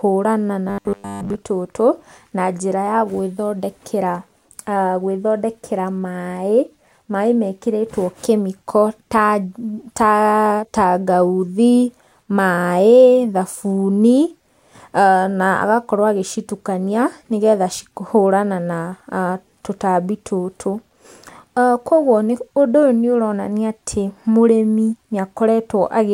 kũhũrana na tũtambi tũtũ na njĩra ya gwĩthondekera, gwĩthodekera maaĩ mekĩrĩtwo kemiko ta tangauthi, maaĩ, thabuni na agakorwo agĩcitukania nĩgetha kũhũrana na tũtambi tũtũ. Koguo ũndũ ũyũ nĩ ũronania atĩ mũrĩmi nĩ akoretwo